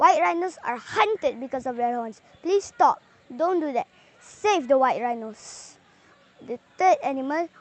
White rhinos are hunted because of their horns. Please stop. Don't do that. Save the white rhinos. The third animal